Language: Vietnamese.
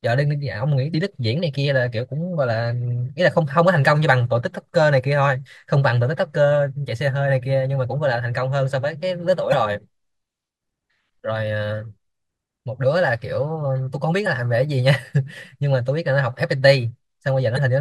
giờ đi đi- ông nghĩ đi Đức diễn này kia là kiểu cũng gọi là ý là không không có thành công như bằng tụi TikToker này kia thôi không bằng tụi TikToker chạy xe hơi này kia nhưng mà cũng gọi là thành công hơn so với cái lứa tuổi rồi rồi Ờ, một đứa là kiểu tôi không biết nó làm về cái gì nha nhưng mà tôi biết là nó học FPT xong bây giờ nó hình như nó